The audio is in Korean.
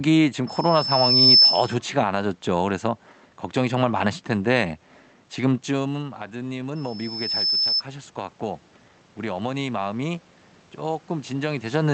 지금 코로나 상황이 더 좋지가 않아졌죠. 그래서 걱정이 정말 많으실 텐데 지금쯤 아드님은 뭐 미국에 잘 도착하셨을 것 같고 우리 어머니 마음이 조금 진정이